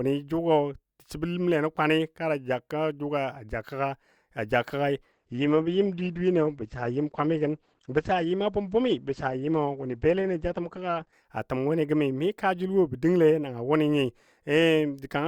wʊnɨ jʊgɔ siblemle nən kwani ka da ja kəgga jʊgɔ a ja kəgga a ja kəggai, yɨmə bə yɨm di dweyeni ba saa yim kwamigən, bə saa yɨmɔ bʊm bʊmi, wʊnɨ bele nən jatəm kəgga a təmni wʊnɨ gəm mi kajəl wo bə dəngle na wʊni